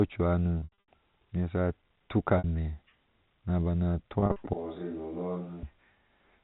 kehuro nisha ahuka ameh na bana tu akpu she lolohano